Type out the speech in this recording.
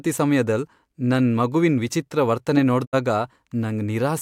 ಸಮ್ಯದಲ್ ನನ್ ಮಗುವಿನ್ ವಿಚಿತ್ರ ವರ್ತನೆ ನೋಡ್ದಾಗ ನಂಗ್ ನಿರಾಸೆ